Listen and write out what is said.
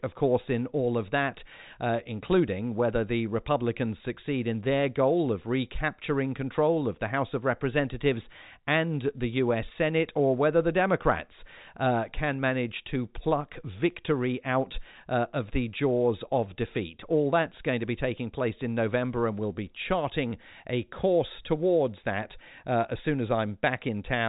of course, in all of that, uh, including whether the Republicans succeed in their goal of recapturing control of the House of Representatives and the U.S. Senate, or whether the Democrats uh, can manage to pluck victory out of the Georgia Jaws of Defeat. All that's going to be taking place in November, and we'll be charting a course towards that uh, as soon as I'm back in town